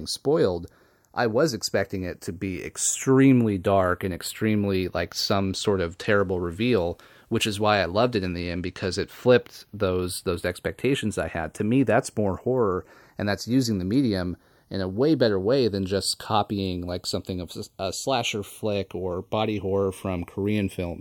spoiled, I was expecting it to be extremely dark and extremely like some sort of terrible reveal, which is why I loved it in the end because it flipped those those expectations I had. To me, that's more horror, and that's using the medium in a way better way than just copying like something of a slasher flick or body horror from Korean films